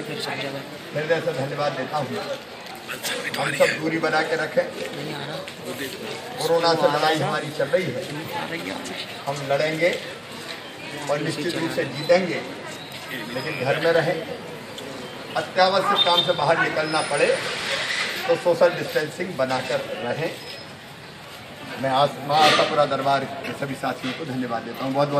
फिर फिर जगह हृदय से धन्यवाद देता हूँ अच्छा, तो सब दूरी बना के रखें कोरोना से लड़ाई हमारी चल रही है हम लड़ेंगे और निश्चित रूप से जीतेंगे लेकिन घर में रहें अत्यावश्यक काम से बाहर निकलना पड़े तो सोशल डिस्टेंसिंग बनाकर रहें मैं आज माँ आशापुरा दरबार के सभी साथियों को धन्यवाद देता हूँ बहुत बहुत